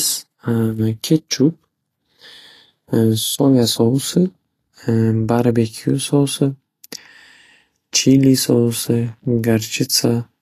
ketchup, soya sousi barbekyu sousi, chili sousi, garchitsa.